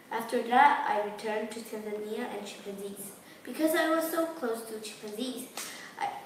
After that, I returned to Tanzania and chimpanzees. Because I was so close to chimpanzees, I,